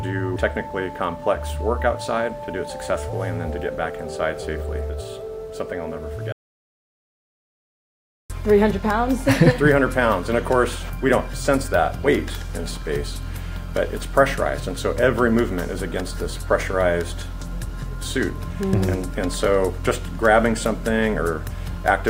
do technically complex work outside, to do it successfully, and then to get back inside safely. It's something I'll never forget. 300 pounds? 300 pounds. And of course, we don't sense that weight in space, but it's pressurized. And so every movement is against this pressurized suit. Mm -hmm. And, and so just grabbing something or